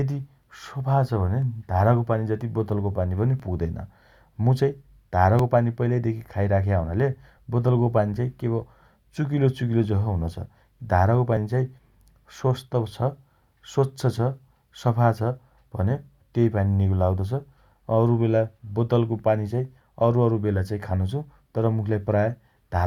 यदि सफा छ भने धाराको पानी जति बोतलको पानी पनि पुग्दैन । मुचाइ धाराको पानी पहिलादेखि खाइराख्या हुनाले बोतलको पानी चाइ के ब चुकिलो चुकिलो जसो हुनो छ । धाराको पानी चाइ स्वस्थ छ । स्वच्छ छ । सफा छ भने तेइ निगो लाग्द छ । औरु बेला बोतलको पानी चाइ अरुअरु बेला चाइ खानो छु । तर, मुखीलाई प्राय